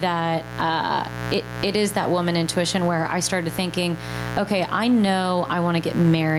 that uh, it, it is that woman intuition where I started thinking, okay, I know I want to get married